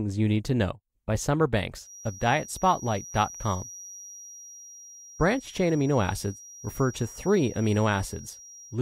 You Need to Know by Summer Banks of DietSpotlight.com. Branch chain amino acids refer to three amino acids